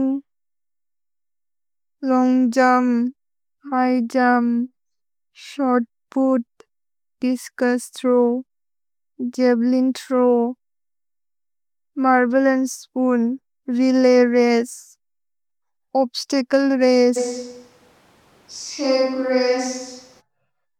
लोन्ग् jump, high jump, shot put, discus throw, javelin throw, marvellous spoon, relay race, obstacle race, sack रचे,